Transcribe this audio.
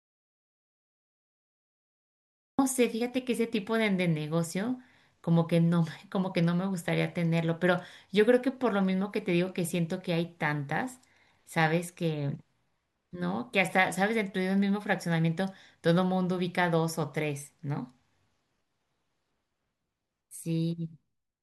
no sé, fíjate que ese tipo de, de negocio como que no, me- como que no me gustaría tenerlo, pero yo creo que por lo mismo que te digo que siento que hay tantas, ¿sabes? ¿no? Que hasta, ¿sabes? Dentro de un mismo fraccionamiento todo mundo ubica dos o tres, ¿no? Sí,